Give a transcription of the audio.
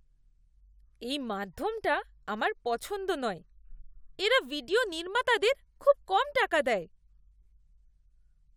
এই মাধ্যমটা আমার পছন্দ নয়। এরা ভিডিও নির্মাতাদের খুব কম টাকা দেয়।